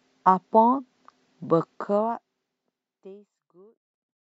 Apom Berkuah Taste Good